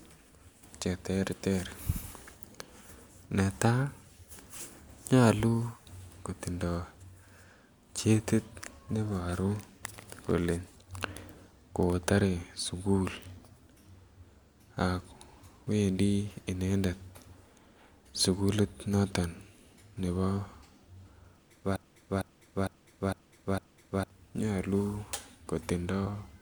cheterter: netai, nyolu kotindoy chekit neiporu kole kotore sugul akwendi inendet sugulit noton nepo parak, nyolu kotindoy